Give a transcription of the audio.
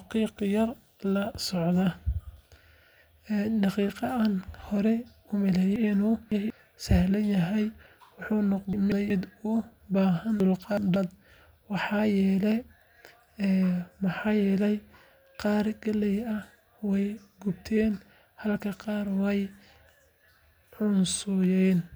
qiiq yar la socda. Dabaqii aan hore u maleynayay inuu sahlan yahay wuxuu noqday mid u baahan dulqaad, maxaa yeelay qaar galley ah way gubteen halka qaar kale ay weli cuncunayeen.